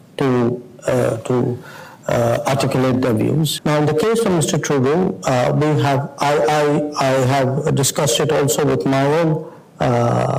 to uh, to uh, articulate their views. Now, in the case of Mr. Trudeau, uh, we have I, I, I have discussed it also with my own